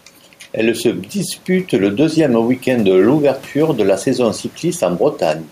Elle se dispute le deuxième week-end de l'ouverture de la saison cycliste en Bretagne.